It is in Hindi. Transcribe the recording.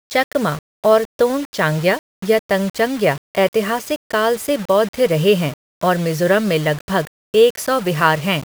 चकमा और तोंगचांग्या या तंचंग्या ऐतिहासिक काल से बौद्ध रहे हैं और मिज़ोरम में लगभग एक सौ विहार हैं।